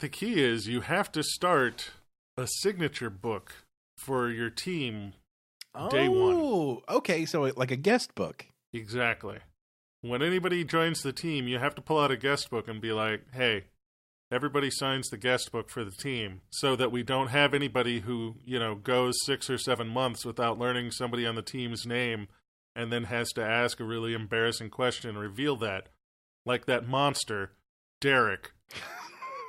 the key is you have to start a signature book for your team day one. Oh, okay. So like a guest book. Exactly. When anybody joins the team, you have to pull out a guest book and be like, hey, everybody signs the guest book for the team so that we don't have anybody who, you know, goes six or seven months without learning somebody on the team's name and then has to ask a really embarrassing question and reveal that. Like that monster, Derek.